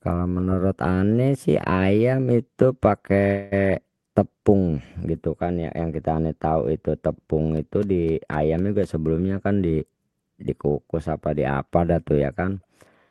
Kalau menurut ane si ayam itu pake tepung gitu kan ya yang kita ane tahu itu tepung itu di ayam juga sebelumnya kan dikukus apa di apa dah tu ya kan,